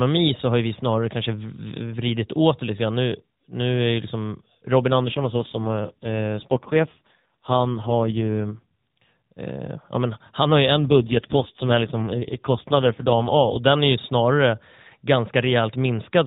ekonomi så har ju vi snarare kanske vridit åt det lite grann. Nu, nu är ju liksom Robin Andersson hos oss som sportchef han har ju eh, men, han har ju en budgetpost som är liksom eh, eh, kostnader för dam A och den är ju snarare ganska rejält minskad